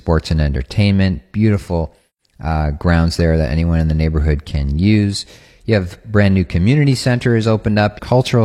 Sports and Entertainment. Beautiful uh, grounds there that anyone in the neighborhood can use. You have brand new community center is opened up. Cultural